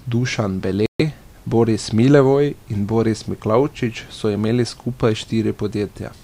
Dušan Bele, Boris Milevoj in Boris Miklavčič so imeli skupaj štiri podjetja.